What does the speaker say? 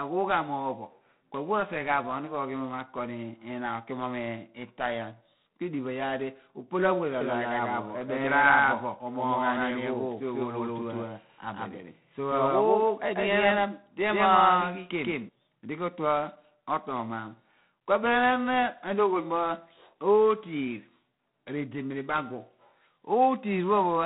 aghoogh amoogh bo kuedi a we rosighe ghaan bo ko ghimoom akoni enaam itaayha kuidigh bo kua we rowaghan ghaa boo omoogh ghaani aghoogh phoo pa ologhuabidi. Kuidighi ku a ghoogh odighi enaam di emoogh ikem di ko/otue otoọmaam. Enoon e/naam diogbool mo ootiir ri/ḏiminibagu. Ootiir pho o/pho pho